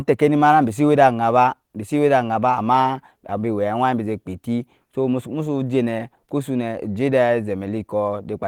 tɛkɛni bisi wɛi da angan ba ama bɛ wɛi agwai bijɛ kpili sɔɔ musu jɛ kusu nɛ jɛ dɛ zemelink jɛ